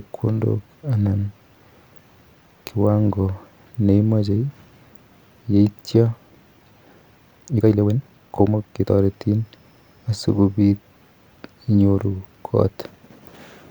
chebkondok anan kiwango neimache ih yaitia nekelewen kotaretin asinyoru kot .